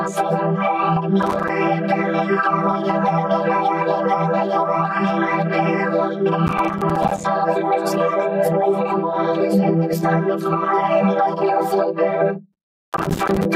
fly, like you're so good. I'm fucking